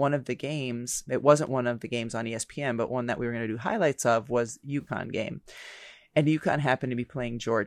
one of the games, it wasn't one of the games on ESPN, but one that we were going to do highlights of was UConn game. And UConn happened to be playing